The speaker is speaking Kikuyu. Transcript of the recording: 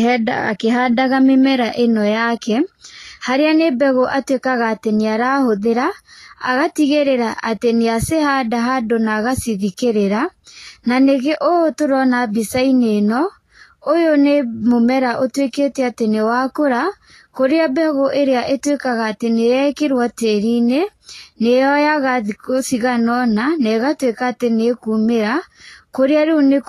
akĩhandaga mĩmera ĩno yake, harĩa nĩ mbegũ atuĩkaga atĩ nĩ arahũthĩra, agatigĩrĩra atĩ nĩ acihanda handũ na agacithikĩrĩra, na nĩkĩo. Ũũ tũrona mbica-inĩ ĩno, ũyũ nĩ mũmera ũtuĩkĩte atĩ nĩ wakũra, kũrĩa mbegũ ĩrĩa ĩtuĩkaga atĩ nĩ yekĩrwo tĩrĩ-inĩ, nĩ yoyaga thikũ cigana ũna, na ĩgatuĩka atĩ nĩ ĩkũmĩra. Kũrĩa rĩu nĩkuo